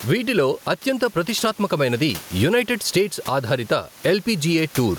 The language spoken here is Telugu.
వీటిలో అత్యంత ప్రతిష్టాత్మకమైనది యునైటెడ్ స్టేట్స్ ఆధారిత ఎల్పిజిఎ టూర్.